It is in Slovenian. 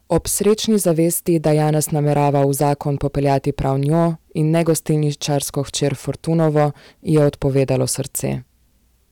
Ob srečni zavesti, da Janez namerava v zakon popeljati prav njo, in ne gostilničarsko hčer Fortunovo, ji je odpovedalo srce.